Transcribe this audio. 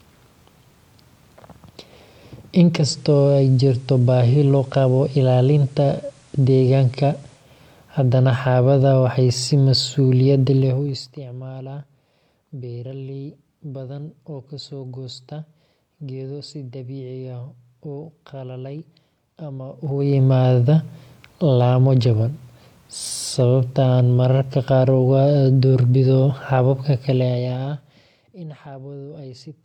In kasta oo ay jirto baahi loo qabo ilaalinta deegaanka, hadana xaabada waxaa si masuuliyad leh u isticmaala beeraley badan oo kasoo goosta geedo si dabiici ah u qalalay ama uga yimaada laamo jaban. Sababta aan mararka qaar uga doorbido hababka kale ayaa ah in xaabadu ay si